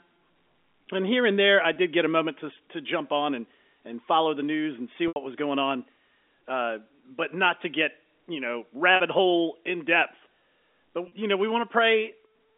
And here and there, I did get a moment to, to jump on and, and follow the news and see what was going on, uh, but not to get, you know, rabbit hole in depth. But, you know, we want to pray